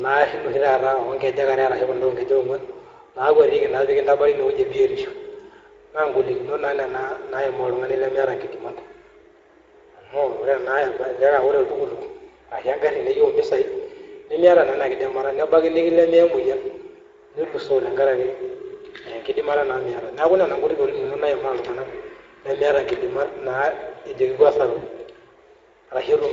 arin oshi taata oo nkejek are ashu kunda oo nkejek ong'uan naakwetieki naa pee kintabari ine wueji e biotishu naa ing'olikinit naa nena naimaa oltung'ani lemeeta inkidimat amu ore naa elelek aa ore oltukutuk ashe eng'ari neyeu impisai, nemiyata naa ina kidimata nebaki nikilemea emueyian nilusoo tenkaraki ee enkidimata naa miyata. Neeeku nena ng'olikinot naimaa iltung'anak lemeeta inkidimat naa ejo kipuo aasaru arashe etum